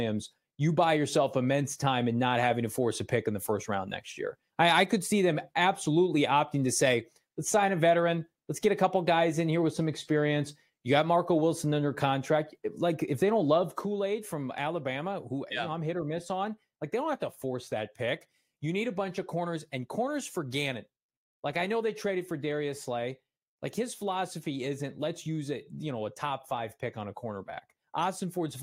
Williams, you buy yourself immense time in not having to force a pick in the first round next year. I, I could see them absolutely opting to say, let's sign a veteran, let's get a couple guys in here with some experience. You got Marco Wilson under contract. Like, if they don't love Kool Aid from Alabama, who yeah. you know, I'm hit or miss on, like, they don't have to force that pick. You need a bunch of corners and corners for Gannon. Like, I know they traded for Darius Slay. Like his philosophy isn't let's use it, you know, a top five pick on a cornerback. Ossenfort's